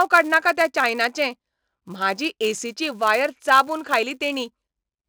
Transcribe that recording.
काडनाका त्या चानयांचें, म्हाजी एसीची वायर चाबून खायली तेंणी.